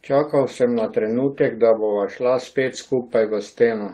Čakal sem na trenutek, da bova šla spet skupaj v steno.